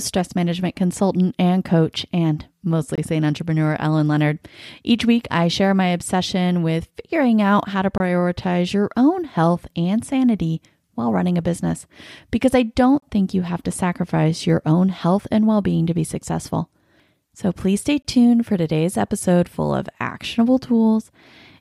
stress management consultant and coach, and mostly sane entrepreneur, Ellen Leonard. Each week, I share my obsession with figuring out how to prioritize your own health and sanity while running a business, because I don't think you have to sacrifice your own health and well being to be successful. So please stay tuned for today's episode full of actionable tools